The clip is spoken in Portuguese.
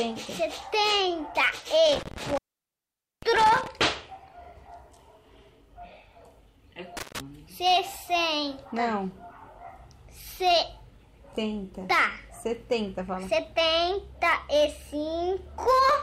setenta e É sessenta. Não. Setenta. Tá. Setenta, fala. Setenta e cinco.